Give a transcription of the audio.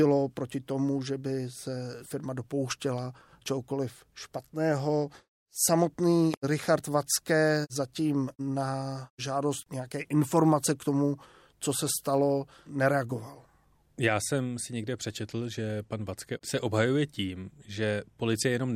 proti tomu, že by se firma dopouštěla čokoliv špatného. Samotný Richard Vacké zatím na žádost nějaké informace k tomu, co se stalo, nereagoval. Já jsem si někde přečetl, že pan Vacké se obhajuje tím, že policie jenom